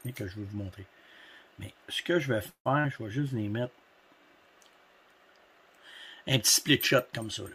technique que je vais vous montrer. Mais ce que je vais faire, je vais juste les mettre un petit split shot comme ça. Là.